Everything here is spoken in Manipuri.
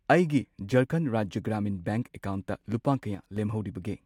ꯑꯩꯒꯤ ꯖꯔꯈꯟꯗ ꯔꯥꯖ꯭ꯌ ꯒ꯭ꯔꯥꯃꯤꯟ ꯕꯦꯡꯛ ꯑꯦꯀꯥꯎꯟꯠꯇ ꯂꯨꯄꯥ ꯀꯌꯥ ꯂꯦꯝꯍꯧꯔꯤꯕꯒꯦ?